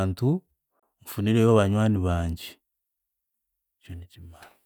bantu, nfunireyo banywani bangye, ekyo nikimara.